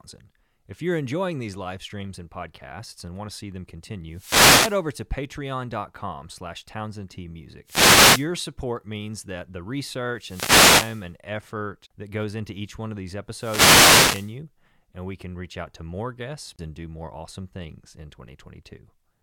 Townsend. If you're enjoying these live streams and podcasts and want to see them continue, head over to patreon.com slash townsendtmusic. Your support means that the research and time and effort that goes into each one of these episodes can continue, and we can reach out to more guests and do more awesome things in 2022.